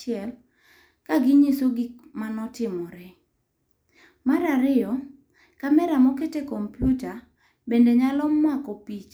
achiel ka ng'iso gik mane otimore. Mar ariyo, camera ma oket e kompyuta bende nyalo mako picha